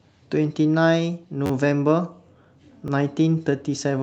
twenty nine November nineteen thirty seven